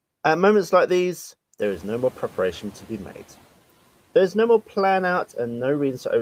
At moments like these, there is no more preparation to be made. There is no more plan out and no reason to